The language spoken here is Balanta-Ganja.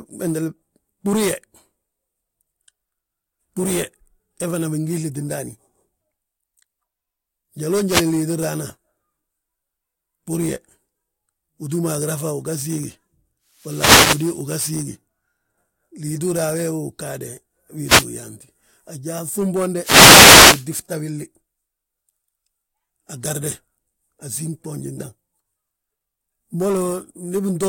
gburuye, gburuye, be fana bingiisliti ndaani. Njaloo njali liiti raana, gburuye, utúm a girafa uga siigi walla a fntuudi uga siigi. Liiti uraa wee uu ggaade, wii ttúu yaantí, ajaa tumbonde, we ajaa, ngi tif ta willi a garde, asiŋ gboonji daŋ. Mbolo ndi binto